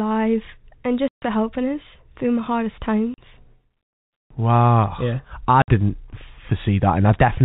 alive and just for helping us through my hardest times. Wow. Yeah. I didn't foresee that, and I definitely